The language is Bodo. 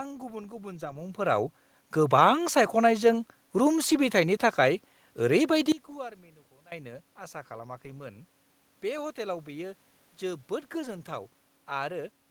आं गुबुन-गुबुन जामुंफोराव गोबां सायख'नायजों रुम सिबिथायनि थाखाय ओरैबायदि गुवार मेनुखौ नायनो आसा खालामाखैमोन। बे ह'टेलाव बेयो जोबोद गोजोनथाव आरो